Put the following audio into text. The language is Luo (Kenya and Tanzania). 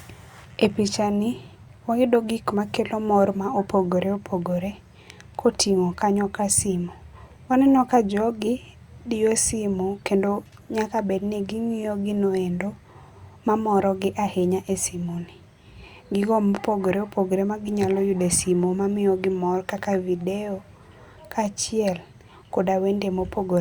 E pichani wayudo gik makelo mor ma opogore opogore kotingo kanyo ka simu. Waneno ka jogi diyo simu kendo nyaka bedni gingiyo gino endo mamorogi ahinya e simu ni. Gigo mopogore opogore maginyalo yudo e simu mamiyogi mor kaka video kachiel koda wende ma opogore